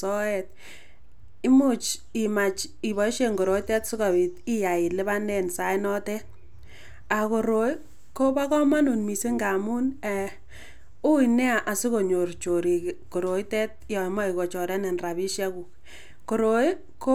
soet imuch imach iboishen koroiten sikobit iyai ilipanen sait notet ako roi kobo komonut missing ngamun eeh ui nia asikonyor chorik koroitet yon moche kochorenin rabishek kuuk koroi